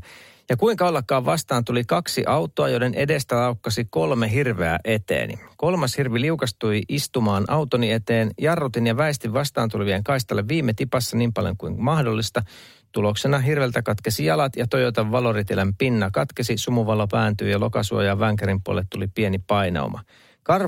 Ja kuinka ollakaan vastaan tuli kaksi autoa, joiden edestä laukkasi kolme hirveää eteeni. Kolmas hirvi liukastui istumaan autoni eteen, jarrutin ja väistin vastaan tulevien kaistalle viime tipassa niin paljon kuin mahdollista. Tuloksena hirveltä katkesi jalat ja Toyota Valoritilän pinna katkesi, sumuvalo pääntyi ja lokasuoja vänkärin puolelle tuli pieni painauma. Karvoja